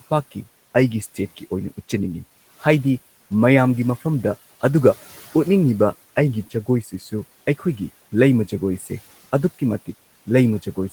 ꯂꯩꯄꯥꯛꯀꯤ ꯑꯩꯒꯤ ꯁ꯭ꯇꯦꯠꯀꯤ ꯑꯣꯏꯅ ꯎꯠꯆꯅꯤꯡꯏ ꯍꯥꯏꯗꯤ ꯃꯌꯥꯝꯒꯤ ꯃꯐꯝꯗ ꯑꯗꯨꯒ ꯎꯠꯅꯤꯡꯉꯤꯕ ꯑꯩꯒꯤ ꯖꯒꯣꯏꯁꯤꯁꯨ ꯑꯩꯈꯣꯏꯒꯤ ꯂꯩꯃ ꯖꯒꯣꯏꯁꯦ ꯑꯗꯨꯛꯀꯤ ꯃꯇꯤꯛ ꯂꯩꯃ ꯖꯒꯣꯏꯁꯦ